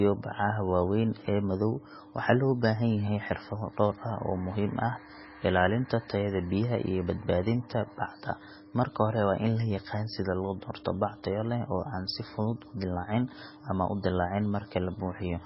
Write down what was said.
bacaha waaweyn ee madow, waxaa loo baahan yahay xirfado dhowr ah oo muhiim u ah ilaalinta tayada biyaha iyo badbaadinta bacda. Marka hore waa in la yaqaan sida loo doorto bac tayo leh oo aan si fudud u dillaacin ama u dillaacin marka la buuxiyo.